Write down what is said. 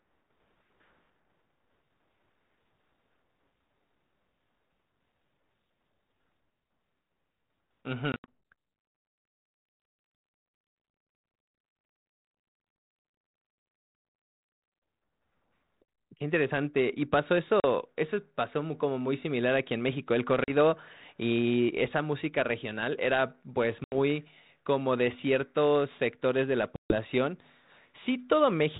Ujú. Qué interesante. Y pasó eso, eso pasó mu- como muy similar aquí en México. El corrido y esa música regional era pues muy como de ciertos sectores de la población Sí, todo México